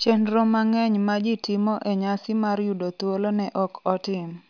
chenro mang’eny ma ji timo e nyasi mar yudo thuolo ne ok otim